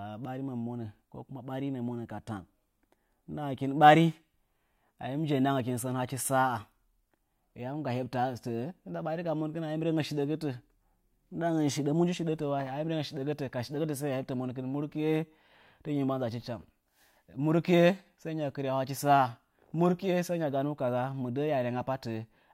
ɓarin, ko kuma ɓariinəa monə ka tan, ndɨɗangəkin ɓari a hii mɨ je'e ndakin sən hachi sa'a. Yam ga hebtaa tə'ə? Ndɨɗangəkin ɓari ka monkɨn a hii mi nəhə sheɗigətə mu nji shiɗətə wayi ahii mɨ nəhə sheɗigətə ka cheɗigətə heɓtaa murkie tɨnyi mba nzachi cham, murki'e sai hɨnya kɨryau hachi sa'a, murki'e sai hɨnya ganuu kaza,